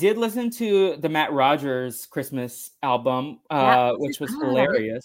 did listen to the Matt Rogers Christmas album, uh, which was ah. hilarious.